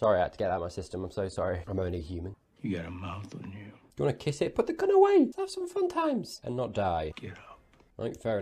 Sorry, I had to get out of my system. I'm so sorry. I'm only human. You got a mouth on you. Do you want to kiss it? Put the gun away. Let's have some fun times. And not die. Get up. I fair